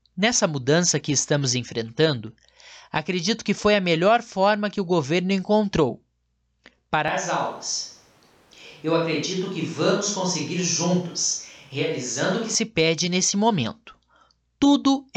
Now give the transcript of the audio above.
Nessa mudança que estamos enfrentando, acredito que foi a melhor forma que o governo encontrou para as aulas. Eu acredito que vamos conseguir juntos, realizando o que se pede nesse momento. Tudo